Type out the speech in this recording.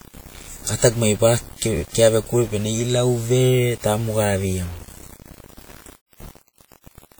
gatagu mai ba kea vegogori bena ilau verere ta mo gara veia mogo